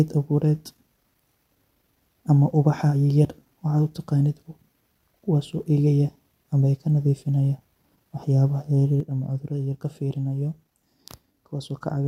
abured, ama ubaha yaryar waxa utaganid bo, kuwas oo egayan ama kunadifinayo waxyabo waxyeleye ama cudara kafirinayo, kuwas oo kacawineyso